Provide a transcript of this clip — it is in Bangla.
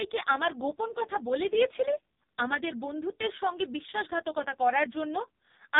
আমার গোপন কথা বলে দিয়েছিলি, আমাদের বন্ধুত্বের সঙ্গে বিশ্বাসঘাতকতা করার জন্য